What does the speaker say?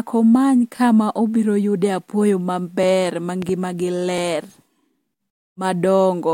omany kama obiroyude apuoyo maber mangimagi ler madongo